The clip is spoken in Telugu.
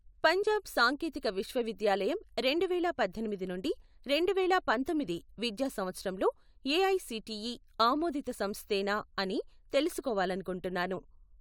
పంజాబ్ సాంకేతిక విశ్వవిద్యాలయం రెండు వేల పద్దెనిమిది నుండి రెండు వేల పంతొమ్మిది విద్యా సంవత్సరంలో ఏఐసిటిఈ ఆమోదిత సంస్థేనా అని తెలుసుకోవాలనుకుంటున్నాను